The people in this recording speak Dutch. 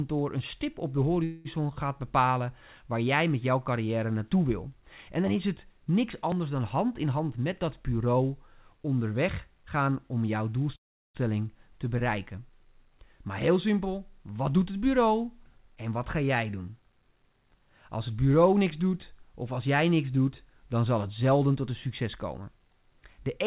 een stip op de horizon gaat bepalen waar jij met jouw carrière naartoe wil. En dan is het niks anders dan hand in hand met dat bureau onderweg gaan om jouw doelstelling te bereiken. Maar heel simpel, wat doet het bureau en wat ga jij doen? Als het bureau niks doet of als jij niks doet, dan zal het zelden tot een succes komen. De